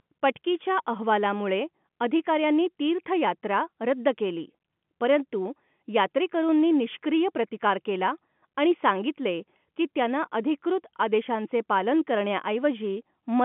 पटकीच्या अहवालामुळे अधिकार्यांनी तीर्थयात्रा रद्द केली, परंतु यात्रेकरूंनी 'निष्क्रिय प्रतिकार' केला आणि सांगितले की त्यांना अधिकृत आदेशांचे पालन करण्याऐवजी